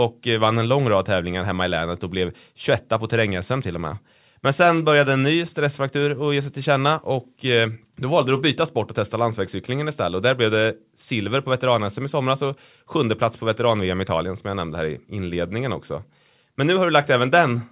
och vann en lång rad tävlingar hemma i länet och blev 21 på terräng-SM till och med. Men sen började en ny stressfraktur att ge sig till känna och eh, då valde du att byta sport och testa landsvägscyklingen istället och där blev det silver på veteran-SM i somras och sjunde plats på veteran-VM i Italien som jag nämnde här i inledningen också. Men nu har du lagt även den